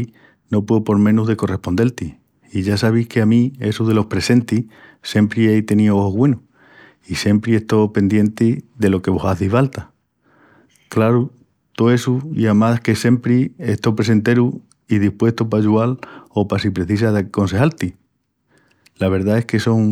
no pueu por menus que correspondel-ti i ya sabis que a mí essu delos presentis siempri ei teníu oju güenu i siempri estó pendienti delo que vos hazi falta. Craru, tó essu i amás que siempri estó presenteru i dispuestu pa ayual o pa si precisas de consejal-ti. La verdá es que só un